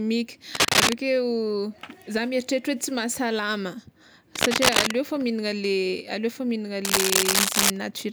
simika avekeo za mieritreritra hoe tsy mahasalama satria aleo fôgna mihignana le aleo fôgna mihinana le izy naturel